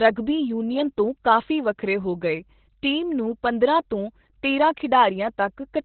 rugby union ਤੋਂ ਕਾਫ਼ੀ ਵੱਖਰੇ ਹੋ ਗਏ, ਟੀਮ ਨੂੰ ਪੰਦਰਾਂ ਤੋਂ ਤੇਰਾਂ ਖਿਡਾਰੀਆਂ ਤੱਕ